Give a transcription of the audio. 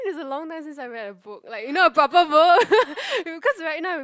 it's a long time since I read a book like you know a proper book because right you know right I've